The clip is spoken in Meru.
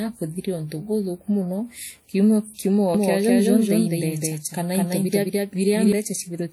aakuthiria ountu buthu mono. kiu- kiumo kia jau jonthe ii mbecha, kana into, into meacha uithirite